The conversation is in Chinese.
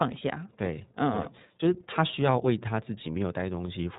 放下。对，嗯，就是他需要为他自己没有带东西负